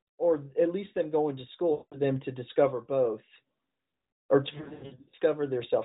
or at least them going to school, them to discover both, or to, for them to discover their self